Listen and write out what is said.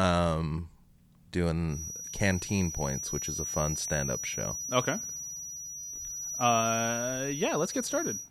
um, doing Canteen Points, which is a fun stand up show. Okay. Uh, yeah, let's get started.